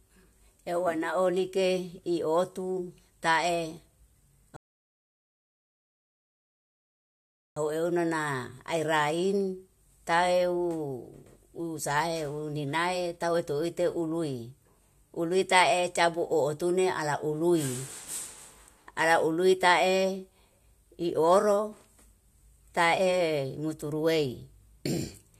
Lau anao like iotu tae aueunana aerain taeu usaeu inae tawotuwitu ului, uliu tae cabu ootune ala ului ala uli tae ioro tae uturuei